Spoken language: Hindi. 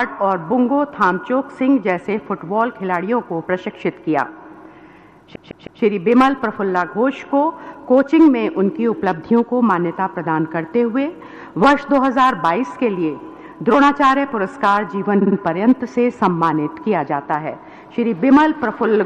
और बुंगो थामचोक सिंह जैसे फुटबॉल खिलाड़ियों को प्रशिक्षित किया श्री बिमल प्रफुल्ला घोष को कोचिंग में उनकी उपलब्धियों को मान्यता प्रदान करते हुए वर्ष 2022 के लिए द्रोणाचार्य पुरस्कार जीवन पर्यंत से सम्मानित किया जाता है श्री बिमल प्रफुल्ल